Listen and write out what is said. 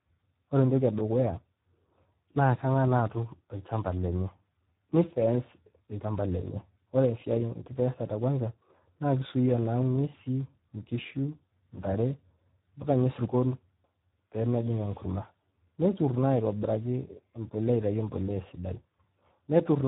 ore entoki edukuya na kangas naa aturr ilchamba lenye, neifeence ilchamba lenye, ore sii nkifenseta kwansa naa keisuuya naa inguesi, inkishu, intare mpaka sirrkon pemejing' enkurumwa, neturr naa aitobiraki embolea aitai empolea sidai, neturr